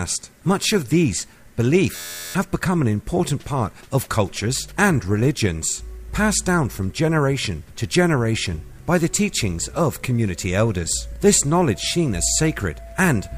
past. Much of these beliefs have become an important part of cultures and religions passed down from generation to generation by the teachings of community elders. This knowledge seen as sacred and